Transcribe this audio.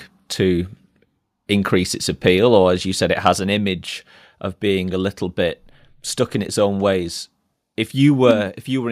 to increase its appeal, or as you said, it has an image of being a little bit stuck in its own ways. If you were hmm. if you were